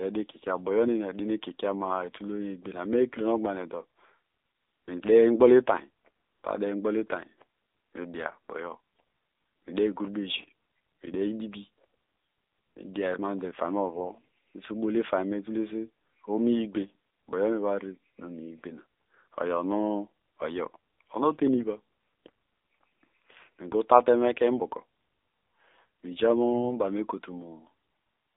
uboyomeneniedin ikikya ma- a otulu ohonu enievaigbena me ekre nogbaginedo mideingbolitary mitadengbolitanying media boyo mide igrube ji mide ibibi idia mado ifaymeovuo isibolifayn me otulese ohomiyigbe boyomivareren oyonu oyo onoteniva mikritatemekeny imboko miyamu ekenymekotumu